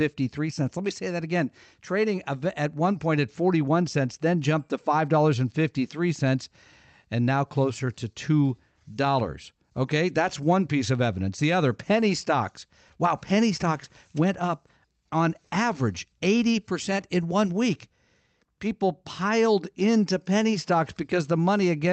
Let me say that again. Trading at one point at 41 cents, then jumped to $5.53 and now closer to $2. Okay, that's one piece of evidence. The other, penny stocks. Wow, penny stocks went up on average 80% in one week. People piled into penny stocks because the money again